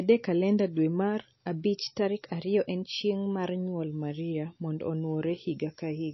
e kalenda dwe mar abich tarik ariyo en chieng' mar nyuol maria mondo onuore higa ka